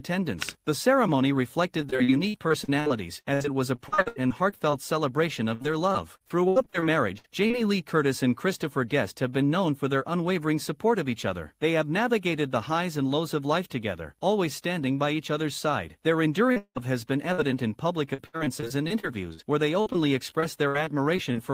attendance. The ceremony reflected their unique personalities, as it was a private and heartfelt celebration of their love. Throughout their marriage, Jamie Lee Curtis and Christopher Guest have been known for their unwavering support of each other. They have navigated the highs and lows of life together, always standing by each other's side. Their enduring love has been evident in public appearances and interviews, where they openly express their admiration for